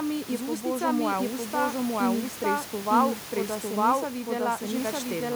Z ustnicami je pobožal moja usta in jih preiskoval, kot da se nisva videla